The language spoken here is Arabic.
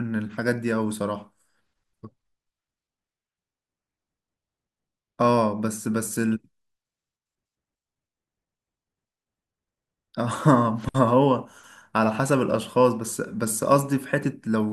من الحاجات دي اوي صراحة اه بس بس اه ما هو على حسب الاشخاص بس بس قصدي في حته لو